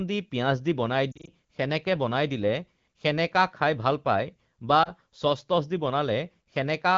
দি পিঁয়াজ দি বনাই দি সেনেকে বনাই দিলে সেনেকা খাই ভাল পায় বা চচ টচ দি বনালে সেনেকা